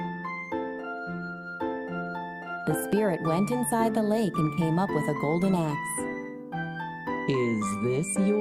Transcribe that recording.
The spirit went inside the lake and came up with a golden axe. Is this